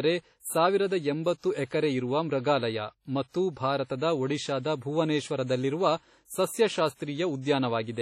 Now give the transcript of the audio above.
ಸಾವಿರದ ಎಂಬತ್ತು ಎಕರೆ ಇರುವ ಮೃಗಾಲಯ ಮತ್ತು ಭಾರತದ ಒಡಿಶಾದ ಭುವನೇಶ್ವರದಲ್ಲಿರುವ ಸಸ್ಯಶಾಸ್ತ್ರೀಯ ಉದ್ಯಾನವಾಗಿದೆ.